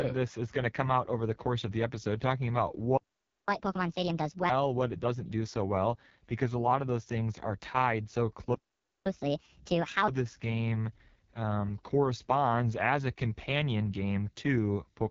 a, of this is going to come out over the course of the episode, talking about what Pokemon Stadium does well, what it doesn't do so well, because a lot of those things are tied so closely to how this game um, corresponds as a companion game to